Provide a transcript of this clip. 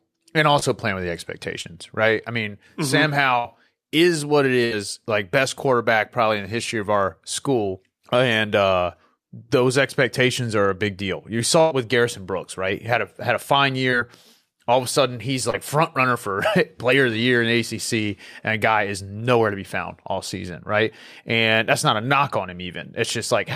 and also playing with the expectations, right? I mean, mm-hmm. Sam Howell is what it is, like best quarterback probably in the history of our school, and uh, those expectations are a big deal. You saw it with Garrison Brooks, right? He had a had a fine year, all of a sudden he's like front runner for player of the year in ACC, and a guy is nowhere to be found all season, right? And that's not a knock on him even. It's just like